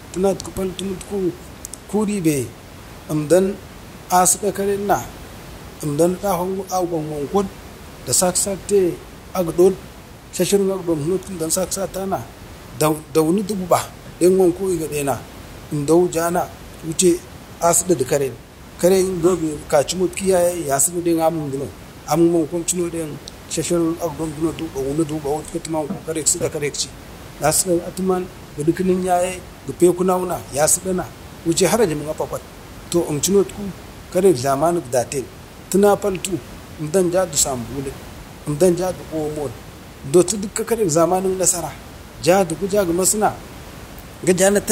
tinat ku paltum itku kuribe umdan asiɗa kerenna umdau a guɓan mankon da saksakte aguɗon tletlerin agɗonna dauni du guɓa, duguɓana wuce asiɗadu kəren, karemdo be kaci mot ki yasiɗa nek amum, duno mankon chuno nek tlatlerim agɗomcho du gubau atiman karek siɗa karekci, atiman giɗikin yaye gipe kunau na yasiɗa na har jlemun apakwan toh əmchunot ku karek zamanik daten, tuna paltu əmdau jadu sambulun, əmdau jadu amon dukka karek zamanik nasaran jadu gija gi masuno